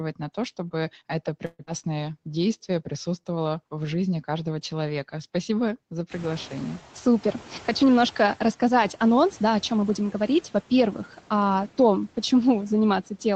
на то, чтобы это прекрасное действие присутствовало в жизни каждого человека. Спасибо за приглашение. Супер. Хочу немножко рассказать анонс, да, о чем мы будем говорить. Во-первых, о том, почему заниматься телом